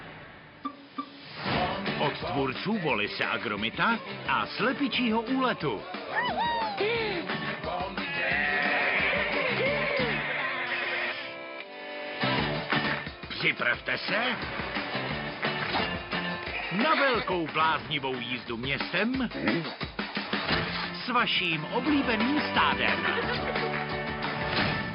tvůrců Volise Agromita a slepičího úletu. Připravte se na velkou bláznivou jízdu městem s vaším oblíbeným stádem.